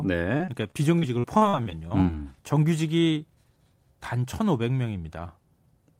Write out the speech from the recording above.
네. 그러니까 비정규직을 포함하면요. 음. 정규직이 단1 5 0 0 명입니다